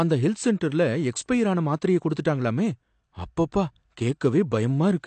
அந்த ஹெல்த் சென்டர்ல எக்ஸ்பயர் ஆன மாத்திரைய கொடுத்துட்டாங்களாமே, அப்பப்பா கேக்கவே பயமா இருக்கு.